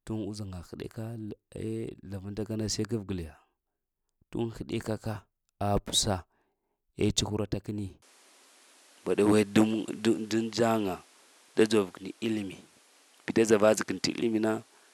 tuŋ uzhaŋa heɗeko eh zlavantaka na seh gafgla yo, tuŋ heɗeka apsa eh cuhurata keni mbaɗa weɗ daŋ jaŋa da dzor keni ilimi, vita dzava-dzava keni t illimi na